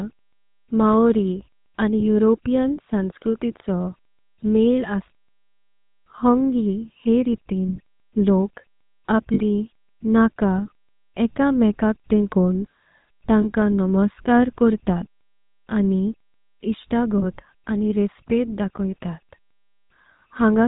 मौरी आनि यूरोपियन संस्कृतिकों मेल असा। होंगी हे रीतिं लोक आपलीं नाक एकमेकां ठेऊन तांकां। नमस्कार करता आनि इष्टगोत आनि रिस्पेध दाखोता।